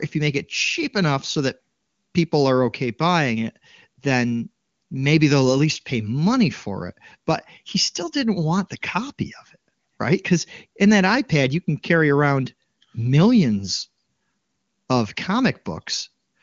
if you make it cheap enough so that people are okay buying it, then maybe they'll at least pay money for it. But he still didn't want the copy of it, right? Because in that iPad, you can carry around millions of comic books,